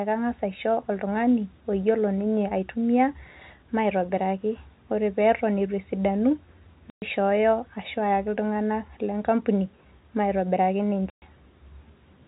ang'as aisho oltung'ani oyiolo ninye aitumia maitobiraki. Ore peton eitu esidanu, naishooyo ashu ayaki iltung'anak le nkampuni maitobiraki ninche.